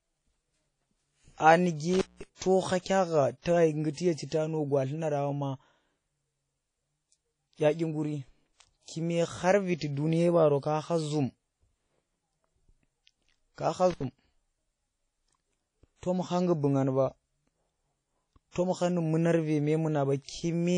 aa nuke to khakya gha ya shi ngguti ye chita nu gwa dlunara ma dya dyin guri kume khar viti duniye baaro ka kha zum tom kha gubungan ɓa to ma kha nu munar Ve memuna ɓa kume